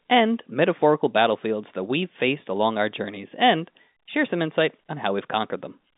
and metaphorical battlefields that we've faced along our journeys and share some insight on how we've conquered them.